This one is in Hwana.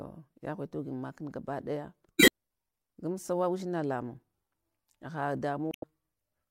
yaghue togin makan gabaɗaya. Gamsawa udzina lamuna, haha damuwa,